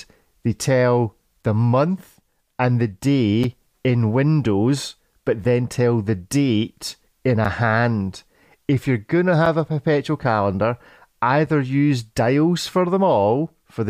they tell the month and the day in Windows, but then tell the date in a hand. If you're going to have a perpetual calendar, either use dials for them all for the